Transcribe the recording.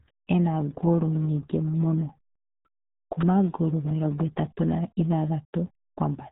ena goal nyingĩ mũno, kuma goal mĩrongo ĩtatũ na ithathatũ kwambatĩra.